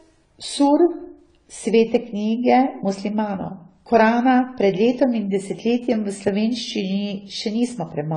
sur svete knjige muslimanov, Korana, pred letom in desetletjem v slovenščini še nismo